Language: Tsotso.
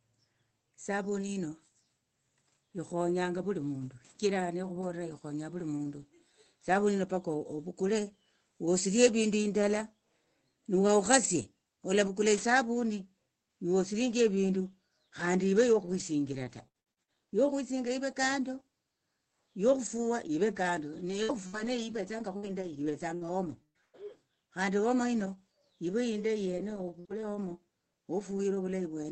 Savuni hino ikhonyanga vuli mundu shichira nekhuvolera ikhonya vuli mundu esavuni yino paka ovukule wosirie evindu indala nowahukhasie olavukula isavuni wosirinjie evindu khandi ive yokhwisinjira ta yokhwisinga ive kando yokhufua ive kando niyokhufua neyo ivetsanga indayi yene ovukule omo ofuyire ovulayi vwene